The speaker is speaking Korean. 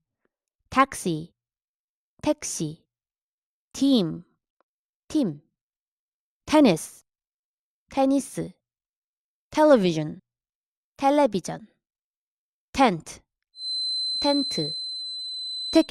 택시, 택시, 팀, 팀, 테니스, 테니스, 텔레비전, 텔레비전, 텐트, 텐트 티켓